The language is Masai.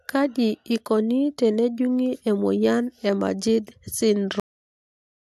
kaji ikoni tenejungi emoyian e Majeed syndrome?